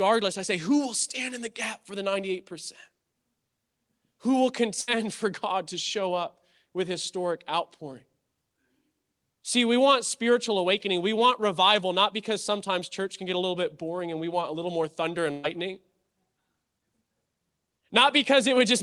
regardless, I say, who will stand in the gap for the 98%? Who will contend for God to show up with historic outpouring? See, we want spiritual awakening. We want revival, not because sometimes church can get a little bit boring and we want a little more thunder and lightning. Not because it would just